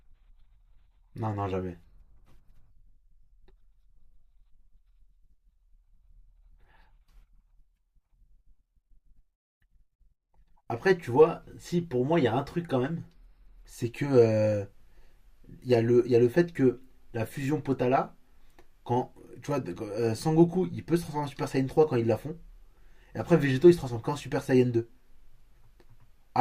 Non, non, jamais. Après, tu vois, si pour moi, il y a un truc quand même, c'est que. euh, Il y, a le- il y a le fait que la fusion Potala, Quand, tu vois, euh, Sangoku, il peut se transformer en Super Saiyan 3 quand ils la font. Et après, Végéto, il se transforme qu'en Super Saiyan 2.